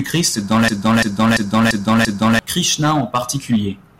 Jésus-Christ dans la Krishna en particulier.